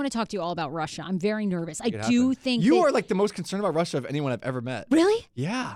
to talk to you all about Russia. I'm very nervous. I do think you that- are like the most concerned about Russia of anyone I've ever met. really. Yeah.